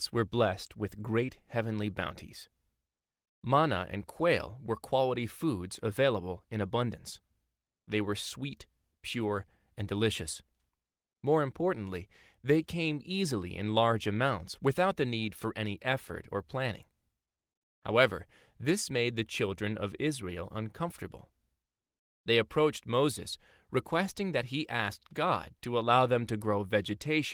were blessed with great heavenly bounties. Manna and quail were quality foods available in abundance. They were sweet, pure, and delicious. More importantly, they came easily in large amounts without the need for any effort or planning. However, this made the children of Israel uncomfortable. They approached Moses, requesting that he ask God to allow them to grow vegetation